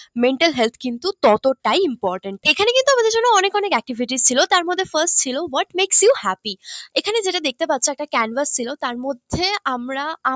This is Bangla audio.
মেন্টাল হেলথ কিন্তু ততটাই ইম্পর্টেন্ট এখানে কিন্তু আমাদের জন্য অনেক অনেক অ্যাক্টিভিটিস ছিল তার মধ্যে ফার্স্ট ছিল হোয়াট মেক্স ইউ হ্যাপি এখানে যেটা দেখতে পাচ্ছ একটা ক্যানভাস ছিল তার মধ্যে আমরা